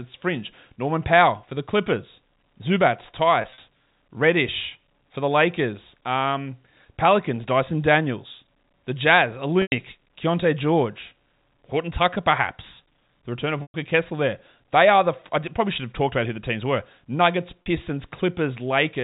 as fringe. Norman Powell for the Clippers, Zubac, Theis, Reddish for the Lakers, um, Pelicans, Dyson Daniels, the Jazz, Olynyk, Keyonte George, Horton Tucker, perhaps. The return of Walker Kessler there. They are the. I probably should have talked about who the teams were. Nuggets, Pistons, Clippers, Lakers,